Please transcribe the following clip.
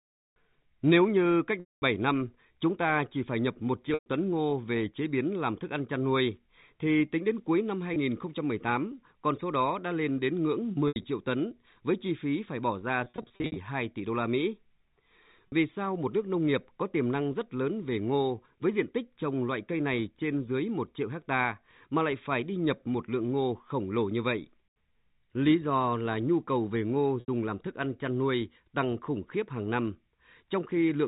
Nếu như cách 7 năm, chúng ta chỉ phải nhập 1 triệu tấn ngô về chế biến làm thức ăn chăn nuôi, thì tính đến cuối năm 2018, con số đó đã lên đến ngưỡng 10 triệu tấn, với chi phí phải bỏ ra sấp xỉ 2 tỷ đô la Mỹ. Vì sao một nước nông nghiệp có tiềm năng rất lớn về ngô với diện tích trồng loại cây này trên dưới 1 triệu hecta mà lại phải đi nhập một lượng ngô khổng lồ như vậy? Lý do là nhu cầu về ngô dùng làm thức ăn chăn nuôi tăng khủng khiếp hàng năm – trong khi lượng